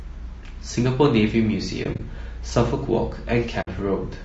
Singapore Navy Museum Suffolk Walk and Camp Road